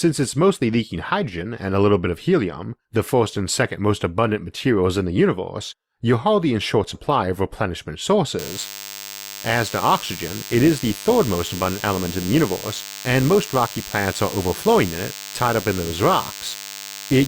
since it's mostly leaking hydrogen and a little bit of helium, the first and second most abundant materials in the universe, you're hardly in short supply of replenishment sources. As to oxygen, it is the third most abundant element in the universe, and most rocky planets are overflowing in it, tied up in those rocks. It